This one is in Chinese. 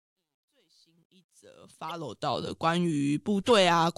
你最新一则 follow 到的关于部队啊、